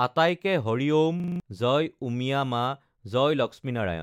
আটাইকে হৰি ঔঁম, জয় উমিয়া মা, জয় লক্ষ্মীনাৰায়ণ!